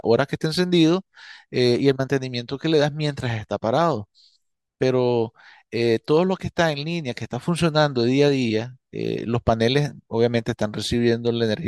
horas que esté encendido eh, y el mantenimiento que le das mientras está parado. Pero eh, todo lo que está en línea, que está funcionando día a día, eh, los paneles obviamente están recibiendo la energía